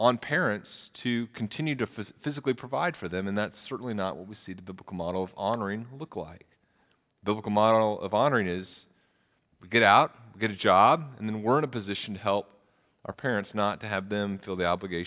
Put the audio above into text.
on parents to continue to f- physically provide for them, and that's certainly not what we see the biblical model of honoring look like. The biblical model of honoring is we get out, we get a job, and then we're in a position to help our parents, not to have them feel the obligation